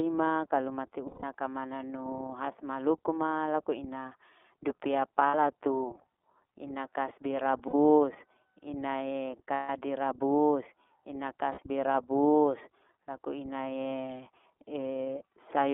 kalue kalu mate u unae makanan malukuma ma mama kalu alaie pokurang apa yang pentinge kamana nu kahatu ma kaluite alai laku inanu weidu we